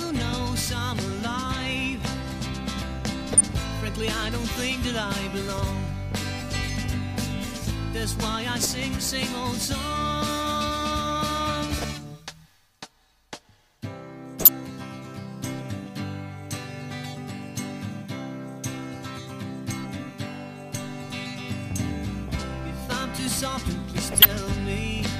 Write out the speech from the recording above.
knows I'm alive. Frankly, I don't think that I belong. That's why I sing, sing old songs. If I'm too soft, then please tell me.